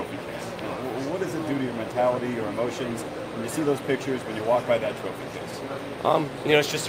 trophy can. What does it do to your mentality, your emotions, when you see those pictures, when you walk by that trophy case? Um, you know, it's just